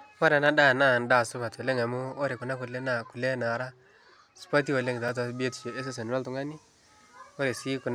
Ore enadaa naa endaa supat oleng' amu ore Kuna kule naa kule nara supati oleng' naata biotisho osesen loltungani ore sii Kuna